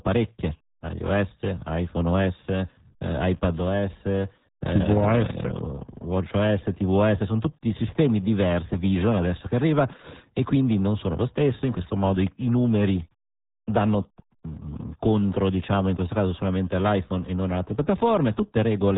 parecchie, iOS, iPhone OS, eh, iPadOS, eh, eh, WatchOS, TVOS, sono tutti sistemi diversi, Vision adesso che arriva, e quindi non sono lo stesso, in questo modo i, i numeri danno mm, contro, diciamo, in questo caso solamente all'iPhone e non ad altre piattaforme, tutte regole